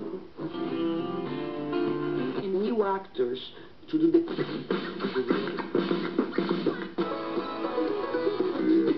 to do the...